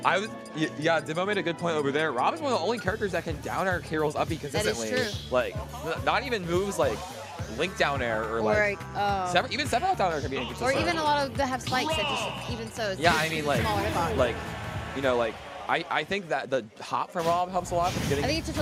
I was yeah, Demo made a good point over there. Rob is one of the only characters that can down air K. Rool's up B consistently. That is true. Like not even moves like Link down air or, or like, um, Sever even several down air can be interesting. Or even a lot of the have spikes that just even so. yeah, I mean like like you know like I, I think that the hop from Rob helps a lot. Getting, I think it's just a